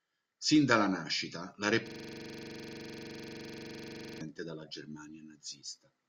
Sin dalla nascita, la Repubblica dipendente dalla Germania nazista.